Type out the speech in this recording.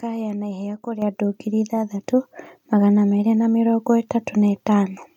ĩkaheana iheo kũrĩ andũ ngiri ithathatũ, magana merĩ na mĩrongo ĩtatũ na ĩtano